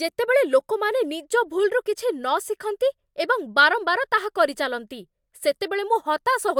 ଯେତେବେଳେ ଲୋକମାନେ ନିଜ ଭୁଲ୍‌ରୁ କିଛି ନ ଶିଖନ୍ତି ଏବଂ ବାରମ୍ବାର ତାହା କରିଚାଲନ୍ତି, ସେତେବେଳେ ମୁଁ ହତାଶ